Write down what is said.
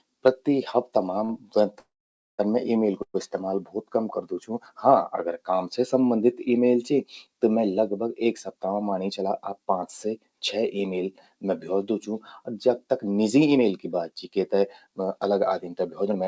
प्रति हफ्ता मां, तन मैं ईमेल कू इस्तेमाल भौत कम करदू छूं, हां अगर काम से संबंधित ईमेल चि, त मैं लगभग एक सप्ताह मां माणि चला आप, पांच से छह ईमेल मैं भ्योजदू छूं। जख तक निजी ईमेल कि ब त चि, जेते अलग आदिम ते भ्योजण